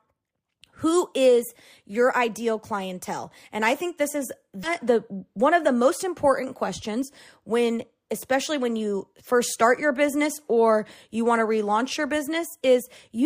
who is your ideal clientele. And I think this is the, one of the most important questions when especially when you first start your business or you want to relaunch your business, is you